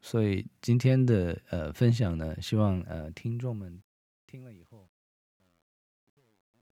所以今天的呃分享呢，希望呃听众们听了以后，呃，不会影